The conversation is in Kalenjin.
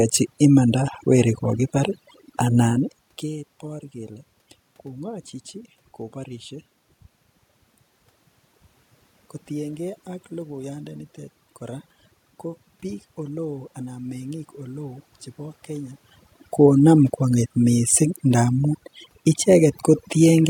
keachi imanda weri kokibar anan ih kibor ng'ochichi kobarisie. Kotienge ak logoyaatndet nitet kora ko bik oleo anan me'ngik oleoo chebo Kenya konam kwang'et missing ngamuun icheket kotienge